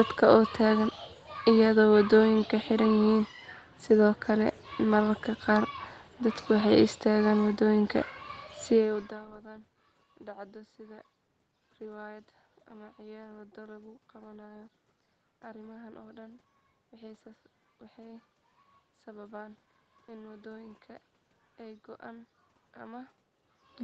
dadka oo taagan iyadoo wadooyinku xiran yihiin sidoo kale mararka qaar dadku waxay istaagaan wadooyinka si ay u daawadaan dhacdo sida riwaayad ama ciyaar waddo lagu qabanayo arrimahan oo dhan waxay sababaan in wadooyinka ay go’aan ama